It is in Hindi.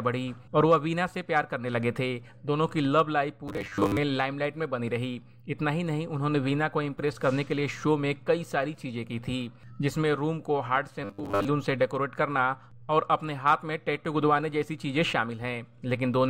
बढ़ी और वह वीना से प्यार करने लगे थे दोनों की लव लाइफ पूरे शो में लाइमलाइट में बनी रही इतना ही नहीं उन्होंने वीना को इम्प्रेस करने के लिए शो में कई सारी चीज़ें की थी जिसमें रूम को हार्ड शैम्पू बैलून से डेकोरेट करना और अपने हाथ में टैटू गुदवाने जैसी चीज़ें शामिल हैं लेकिन दोनों